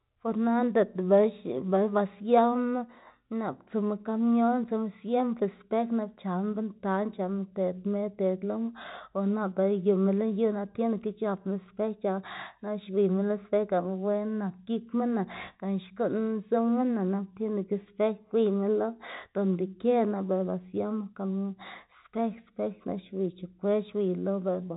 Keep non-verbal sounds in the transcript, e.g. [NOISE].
[NOISE] bor nana diꞌt [UNINTELLIGIBLE] ba siama nap tsuma kamion tsuma siama siempre spej nap xc̲h̲alma bentan c̲h̲alma ted me ted loma o nap bela yuma lën yu nap tiene que c̲h̲apma spej c̲h̲apma nap xwiyma lo spej gan be nak gikmana gan xkuꞌn zumana nap tiene que spej gwiyma lo donde quiera nap bela ba siama kamion spej spej nap xwiy c̲h̲ofer xwiy lo bela